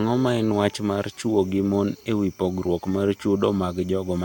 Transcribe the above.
Ang’o ma en wach mar chwo gi mon e wi pogruok mar chudo mag jogo